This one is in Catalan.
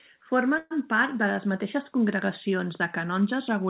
formen part de les mateixes congregacions de canonges